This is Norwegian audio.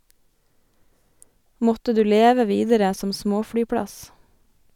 Måtte du leve videre som småflyplass!